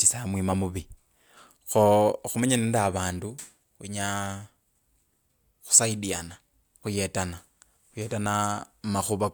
olechesyanga omwima muvi kho okhumenya nende avandu khwinya khusaidiana khuyetana khuyetana mumakhuva